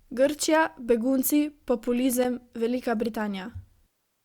Grčija, begunci, populizem, Velika Britanija.